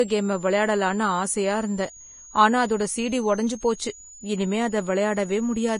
கேம வெளையாடலான்னு ஆசையா இருந்தேன் ஆனா அதோட சிடி ஒடஞ்சு போச்சு. இனிமே அத வெளையாடவே முடியாது.